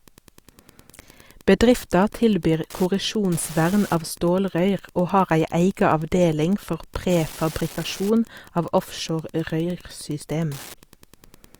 Bedrifta tilbyr korrosjonsvern av stålrøyr, og har ei eiga avdeling for prefabrikasjon av offshore røyrsystem.